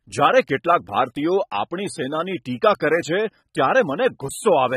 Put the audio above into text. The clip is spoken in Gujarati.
જ્યારે કેટલાક ભારતીયો આપણી સેનાની ટીકા કરે છે, ત્યારે મને ગુસ્સો આવે